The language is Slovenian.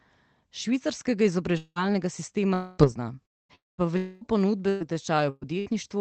Švicarskega izobraževalnega sistema pozna, pa ponudbe za tečaje o podjetništvu